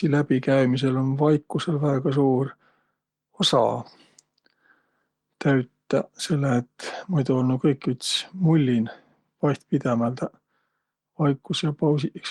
läbikäümisel um vaikusõl väega suur osa täütäq, selle et muido olnuq kõik üts mullin vaihtpidämäldäq. Vaikus ja pausiq iks